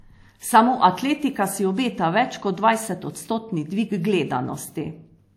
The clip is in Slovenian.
Samo atletika si obeta več kot dvajset odstotni dvig gledanosti.